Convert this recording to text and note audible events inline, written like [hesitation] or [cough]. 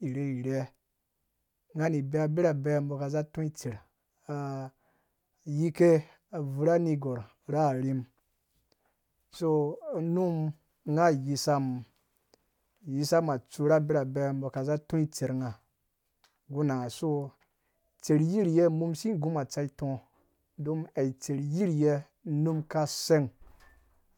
rherhe nga bee bira bɛ tsi tser a [hesitation] yike, vura nergwar ra rhim, so unum yisa mum yi sa mum tsu ra bira bɛ ka zi tɔ tser nga gu na nga so tser yiriye mum si gu ma tsa itɔ don a wu tsar yiye unum ka sei